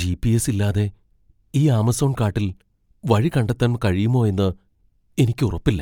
GPS. ഇല്ലാതെ ഈ Amazon കാട്ടിൽ വഴി കണ്ടെത്താൻ കഴിയുമോ എന്ന് എനിക്ക് ഉറപ്പില്ല.